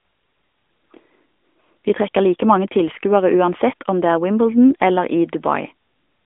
Vi trekker like mange tilskuere uansett om det er Wimbledon eller i Dubai.